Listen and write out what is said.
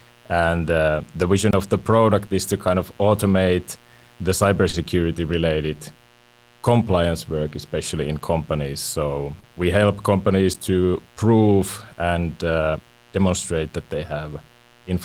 And uh, the vision of the product is to kind of automate the cybersecurity related compliance work, especially in companies. So we help companies to prove and uh, demonstrate that they have